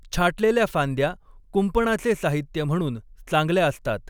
छाटलेल्या फांद्या कुंपणाचे साहित्य म्हणून चांगल्या असतात.